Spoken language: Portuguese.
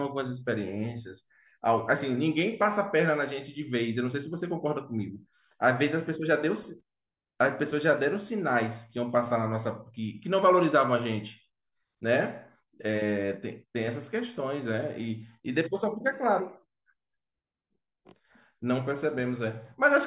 a algumas experiências. Ao- Assim, ninguém passa a perna na gente de vez. Eu não sei se você concorda comigo. Às vezes as pessoas já deu, si- as pessoas já deram sinais que iam passar na nossa que, que não valorizavam a gente, né? É, tem, tem essas questões, né? E, e depois só fica claro, não percebemos, é. Mas acho